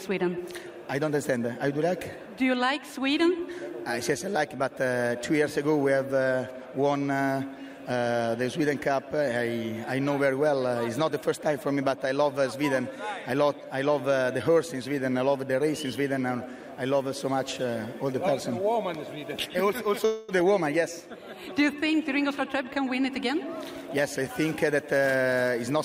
Sweden? I don't understand. I do like? Do you like Sweden? I like, but two years ago we have won uh, the Sweden Cup. Uh, I, I know very well. Uh, it's not the first time for me, but I love uh, Sweden. I love I love uh, the horse in Sweden. I love the race in Sweden, and I love uh, so much all the person. The woman in Sweden. also, also, the woman, yes. Do you think Ringostarr Treb can win it again? Yes, I think that it's not